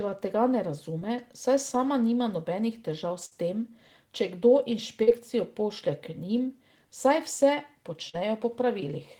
tega ne razume, saj sama nima nobenih težav s tem, če kdo inšpekcijo pošlje k njim, saj vse počnejo po pravilih.